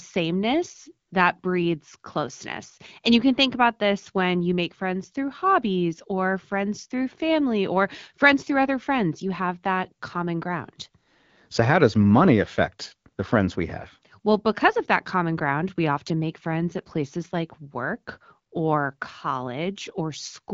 sameness that breeds closeness. And you can think about this when you make friends through hobbies or friends through family or friends through other friends. You have that common ground. So, how does money affect the friends we have? Well, because of that common ground, we often make friends at places like work or college or